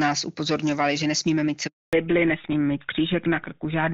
nás upozorňovali, že nesmíme mít sebou Bibli, nesmíme mít křížek na krku, žádný